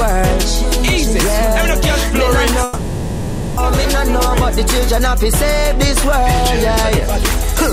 world. Easy, yeah. me no know, me no know, but the children have to save this world, yeah. Valeu.